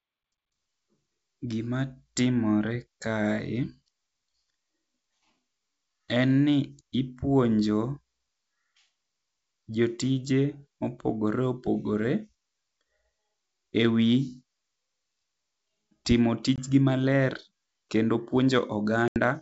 Gima timore kae, enni ipuonjo jotije mopogoreopogore ewi timo tijgi maler kendo puonjo oganda